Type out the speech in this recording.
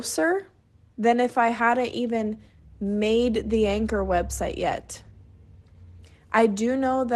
closer than if I hadn't even made the Anchor website yet. I do know that